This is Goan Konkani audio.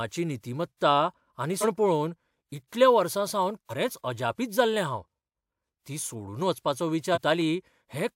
नितीमत्ता आनी पळोवन इतल्या वर्सांसावन खरेंच अजापीत जाल्लें हांव, ती सोडून वचपाचो विचार करताली हें